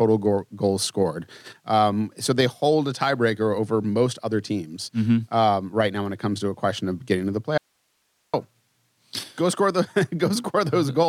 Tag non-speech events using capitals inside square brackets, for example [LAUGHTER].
total go- goals scored, um, so they hold a tiebreaker over most other teams mm-hmm. um, right now when it comes to a question of getting to the playoffs So go score the [LAUGHS] go score those